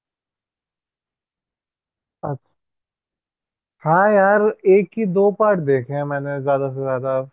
अच्छा हाँ यार एक ही दो पार्ट देखे हैं मैंने ज्यादा से ज्यादा